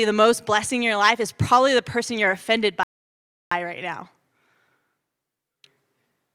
the most blessing in your life is probably the person you're offended by right now?